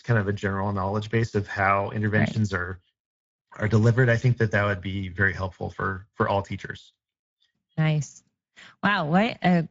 kind of a general knowledge base of how interventions right. are are delivered. I think that that would be very helpful for for all teachers. Nice. Wow, what a,